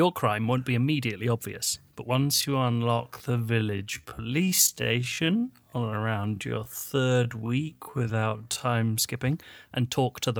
Your crime won't be immediately obvious, but once you unlock the village police station on around your third week without time skipping and talk to the